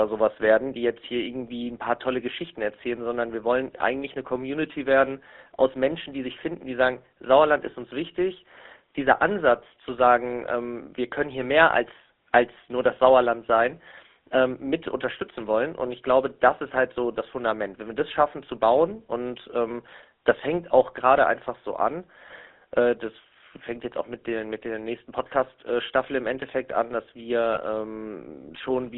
sowas werden, die jetzt hier irgendwie ein paar tolle Geschichten erzählen, sondern wir wollen eigentlich eine Community werden aus Menschen, die sich finden, die sagen, Sauerland ist uns wichtig. Dieser Ansatz zu sagen, ähm, wir können hier mehr als, als nur das Sauerland sein, ähm, mit unterstützen wollen. Und ich glaube, das ist halt so das Fundament. Wenn wir das schaffen zu bauen und ähm, das fängt auch gerade einfach so an, äh, das fängt jetzt auch mit, den, mit der nächsten Podcast-Staffel im Endeffekt an, dass wir ähm, schon